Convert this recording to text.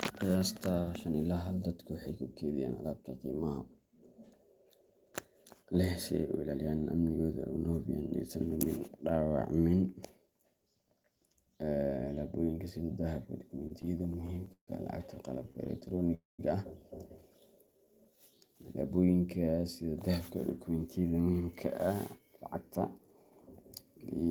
Qiyasta shan ila hal dadku waxay u keydiyaan alaabta qiimaha leh si ay u ilaaliyaan amnigeeda una hubiyaan in aysan lumin ama dhaawacmin. Alaabooyinka sida dahabka, dukumentiyada muhiimka ah, lacagta, iyo